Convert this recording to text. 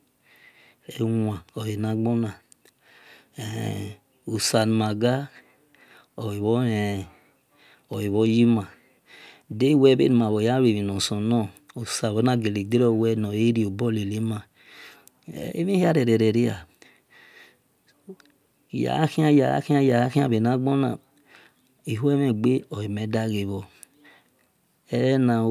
yagha khia yakha khia bhe nagbona ahuemhen gne olime daghe bhor elena